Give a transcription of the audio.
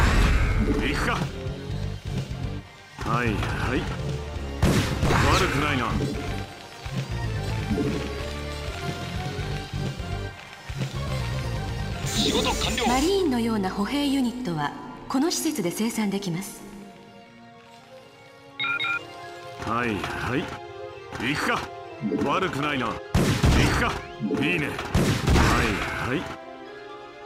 行くかはいはい悪くないな事完了マリーンのような歩兵ユニットはこの施設で生産できますはいはい行くか悪くないな行くかいいねはいはい